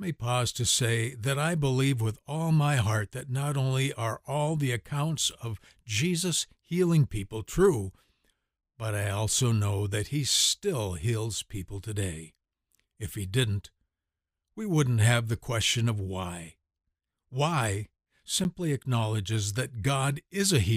me pause to say that I believe with all my heart that not only are all the accounts of Jesus healing people true, but I also know that he still heals people today. If he didn't, we wouldn't have the question of why. Why simply acknowledges that God is a